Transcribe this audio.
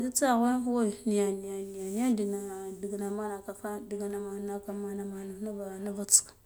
ra tsgwa niya niya niya da na digina marakafa digina naka mena mena nuvata ka